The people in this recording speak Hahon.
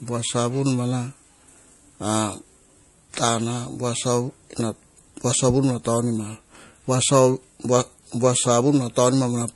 bua savun mana toanima mona